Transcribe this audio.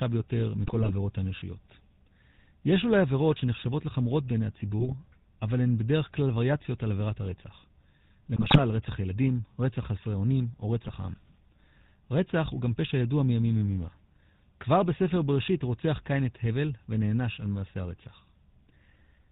ביותר מכל העבירות האנושיות. יש אולי עבירות שנחשבות לחמורות בעיני הציבור, אבל הן בדרך כלל וריאציות על עבירת הרצח. למשל, רצח ילדים, רצח חסרי אונים או רצח עם. רצח הוא גם פשע ידוע מימים ימימה. כבר בספר בראשית רוצח קין את הבל ונענש על מעשה הרצח.